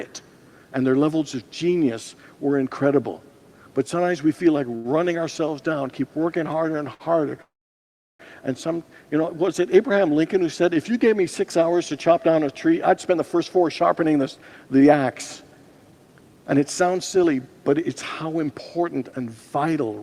it and their levels of genius were incredible. But sometimes we feel like running ourselves down, keep working harder and harder. And some, you know, was it Abraham Lincoln who said, if you gave me six hours to chop down a tree, I'd spend the first four sharpening this, the axe. And it sounds silly, but it's how important and vital